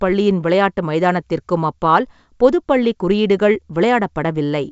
பள்ளியின் விளையாட்டு மைதானத்திற்கும் அப்பால் பொதுப் பள்ளி குறியீடுகள் விளையாடப்படவில்லை.